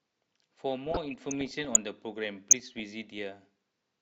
for more information on the programme please visit here